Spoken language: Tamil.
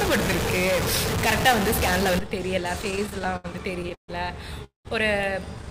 குப்புறப்படுத்திருக்கு கரெக்டாக வந்து ஸ்கேனில் வந்து தெரியலை ஃபேஸ்லாம் வந்து தெரியலை ஒரு